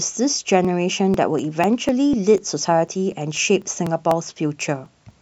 is this generation that will eventually lead society and shape Singapore's future